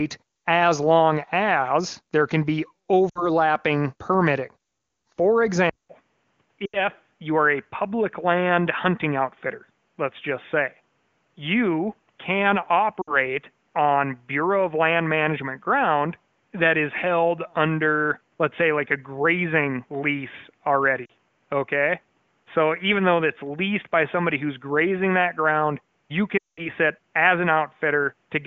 as long as there can be overlapping permitting. For example, if you are a public land hunting outfitter, let's just say, you can operate on Bureau of Land Management ground that is held under, let's say, like a grazing lease already. Okay. So even though it's leased by somebody who's grazing that ground, you can lease it as an outfitter to